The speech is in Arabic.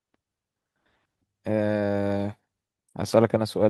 آه، هسألك انا سؤال